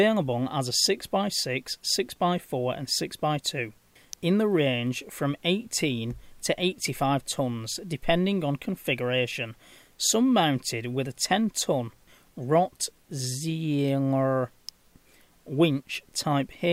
available as a 6x6, 6x4, and 6x2, in the range from 18 to 85 tonnes depending on configuration, some mounted with a 10 tonne Rotzinger.